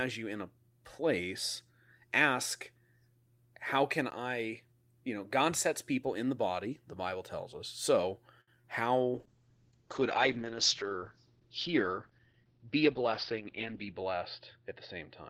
you in a place, ask, how can I? You know, God sets people in the body. The Bible tells us. So, how could I minister here? be a blessing and be blessed at the same time.